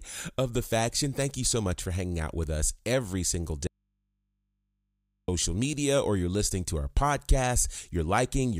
of the faction. Thank you so much for hanging out with us every single day. social media or you're listening to our podcast, you're liking,